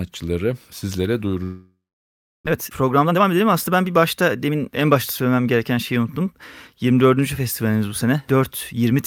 sanatçıları sizlere duyuracağız. Evet programdan devam edelim. Aslında ben bir başta demin en başta söylemem gereken şeyi unuttum. 24. festivalimiz bu sene 4-20